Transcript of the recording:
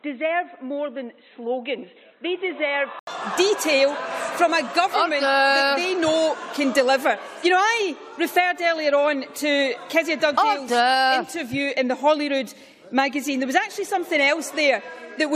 deserve more than slogans. They deserve detail from a government Order. that they know can deliver. You know, I referred earlier on to Kezia Dugdale's Order. interview in the Holyrood magazine. There was actually something else there that